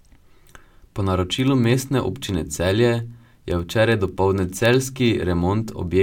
Po naročilu Mestne občine Celje je včeraj dopoldne celjski Remont